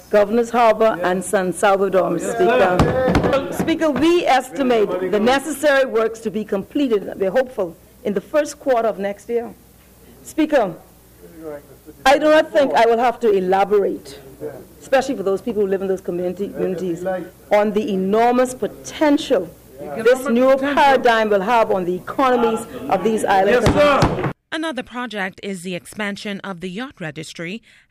Governors Harbor yes. and San Salvador, yes. Speaker. Speaker, we estimate the, the necessary works to be completed, we're hopeful, in the first quarter of next year. Speaker, I do not think I will have to elaborate, especially for those people who live in those communities, on the enormous potential this new paradigm will have on the economies of these islands. Yes, sir. Another project is the expansion of the yacht registry.